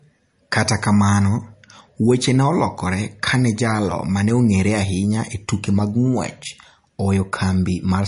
Kata kamano, weche ne olokore kane jalo ma ne ong'ere ahinya e tuke mag ng'wech, oweyo kambi mar